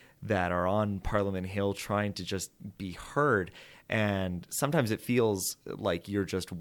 that are on Parliament Hill trying to just be heard. And sometimes it feels like you're just